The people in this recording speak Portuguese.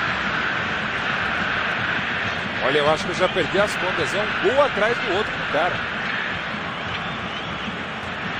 perder as contas. É um gol atrás do outro cara.